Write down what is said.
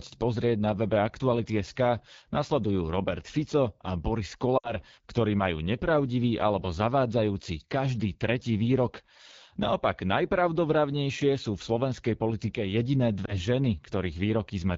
môcť pozrieť na webe Aktuality.sk, nasledujú Robert Fico a Boris Kolár, ktorí majú nepravdivý alebo zavádzajúci každý tretí výrok. Naopak najpravdovravnejšie sú v slovenskej politike jediné dve ženy, ktorých výroky sme